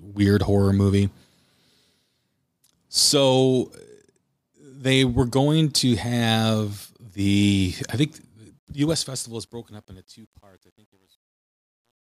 weird horror movie. So they were going to have the, I think US Festival is broken up into two parts. I think there was one